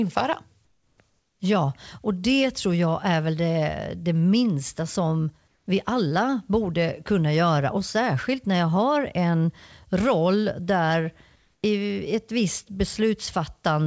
införa? Ja, och det tror jag är väl det, det minsta som vi alla borde kunna göra och särskilt när jag har en roll där i ett visst beslutsfattande